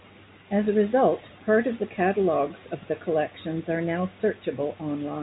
As a result, part of the catalogues of the collections are now searchable online.